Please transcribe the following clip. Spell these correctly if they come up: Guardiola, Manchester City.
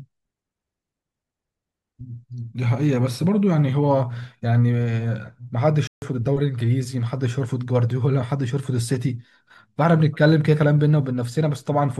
دي حقيقة بس برضو يعني هو يعني محدش يرفض الدوري الانجليزي محدش يرفض جوارديولا محدش يرفض السيتي فاحنا بنتكلم كده كلام بينا وبين نفسنا بس طبعا في